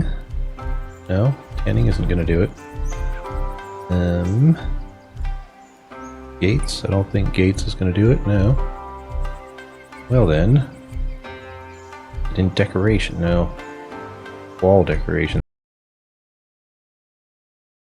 No, tanning isn't going to do it. Um, gates? I don't think gates is going to do it, no. Well then. In decoration, no. Wall decorations.